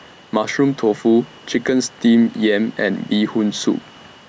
Mushroom Tofu Chicken Steamed Yam and Bee Hoon Soup